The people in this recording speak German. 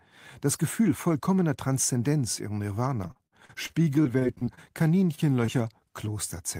das Gefühl vollkommener Transzendenz im Nirvana, Spiegelwelten, Kaninchenlöcher, Klosterzellen.